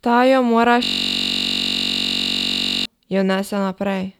Ta jo mora jo nese naprej.